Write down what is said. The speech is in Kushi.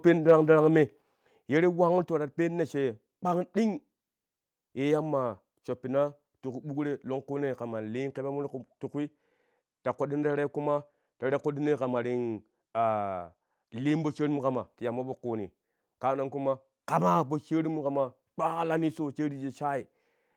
peen darang darang me ye ti wanguntu ta peen ma shee kpang ɗing ye yamma shoppina ti kubuk te longkunee kaman lin kebemu ti kwi ta koɗɗin tere kuma koddinee kama ti liin po sharimu kama ti yamma po kuuni saannan kuma kama taa po sharimukama kpanglani sosai ti shik shaai